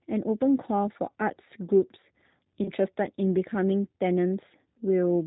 an open call for arts groups interested in becoming tenants will